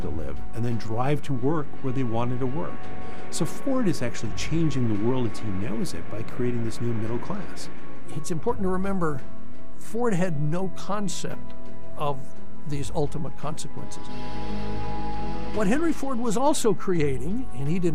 to live and then drive to work where they wanted to work. So Ford is actually changing the world as he knows it by creating this new middle class. It's important to remember Ford had no concept of these ultimate consequences. What Henry Ford was also creating, and he didn't